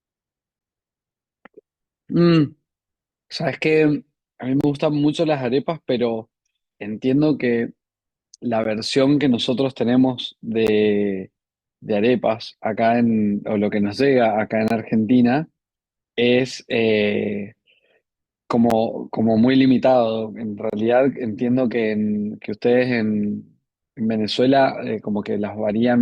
Mm, sabes que a mí me gustan mucho las arepas, pero entiendo que la versión que nosotros tenemos de, de arepas acá en, o lo que nos llega acá en Argentina, es eh, como, como muy limitado. En realidad entiendo que, en- que ustedes en, en Venezuela eh, como que las varían